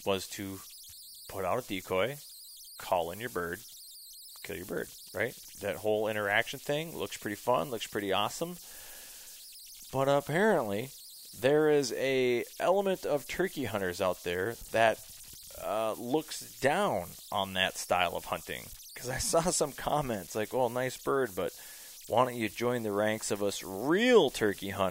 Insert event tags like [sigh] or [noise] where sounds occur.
was to put out a decoy, call in your bird, kill your bird, right? That whole interaction thing looks pretty fun, looks pretty awesome. But apparently, there is a element of turkey hunters out there that uh, looks down on that style of hunting because I [laughs] saw some comments like, "Well, nice bird, but why don't you join the ranks of us real turkey